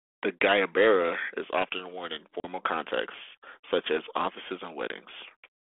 The guayabera is often worn in formal contexts, such as offices and weddings.